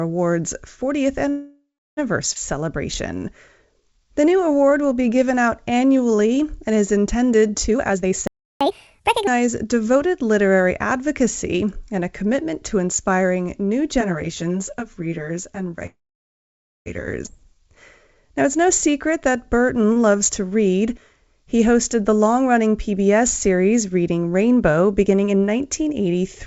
Awards 40th Anniversary Celebration. The new award will be given out annually and is intended to, as they say, recognize devoted literary advocacy and a commitment to inspiring new generations of readers and writers. Now, it's no secret that Burton loves to read. He hosted the long running PBS series Reading Rainbow beginning in 1983